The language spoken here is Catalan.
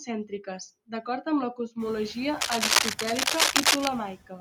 concèntriques, d'acord amb la cosmologia aristotèlica o ptolemaica.